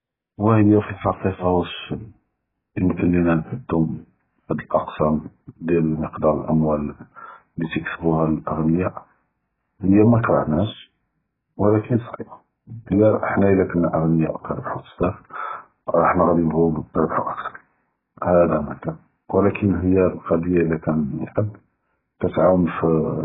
והיא פאלחקיקה ואש ימקין לينا נחדו האד אלאקסאם דיאל מיקדר אלמאלאד אללי כאי קאסבו האגניאא, אלא מא כרחנש, ולאכן סכ’יבה, אנה אלא כאן אג’ניה ו כאנרבחו בזאף, אנה ראדי נבג’ו נרבחו אכתר. האדא מאקן, ולאכן היא אלקצ’יה, אלא כאן אללי יוב כאתעאונ פ